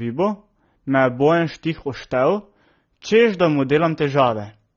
Vibo, me je Bojan Štih oštel, češ da mu delam težave.